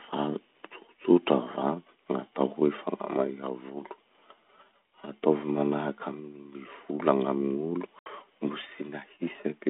tsotsotra va gn'atao hoe fanamaina volo? Ataovy manahaky amy gny mivola gn'aminolo mbo tsy nahisaky